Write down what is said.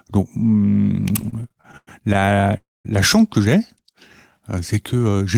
Donc, hmm, la, chance que j'ai, c'est que j'ai